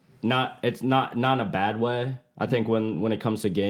Not it's not not in a bad way. I think when when it comes to